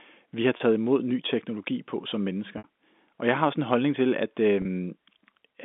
vi har taget imod ny teknologi på som mennesker. Og jeg har også en holdning til, at, øh, at,